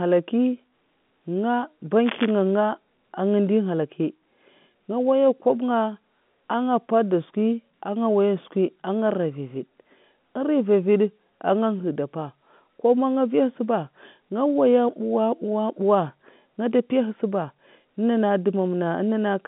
ntèda'ba nkèt saba ko n' agi nkèt ntènga ngèzl gèzl a ndèv'man daman mnorori